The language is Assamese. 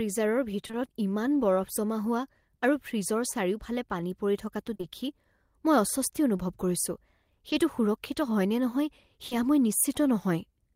ফ্ৰীজাৰৰ ভিতৰত ইমান বৰফ জমা হোৱা আৰু ফ্ৰিজৰ চাৰিওফালে পানী পৰি থকাটো দেখি মই অস্বস্তি অনুভৱ কৰিছোঁ, সেইটো সুৰক্ষিত হয় নে নহয় সেয়া মই নিশ্চিত নহয়।